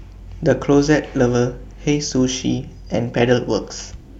The Closet Lover Hei Sushi and Pedal Works